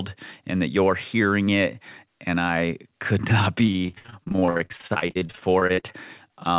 and that you're hearing it. And I could not be more excited for it.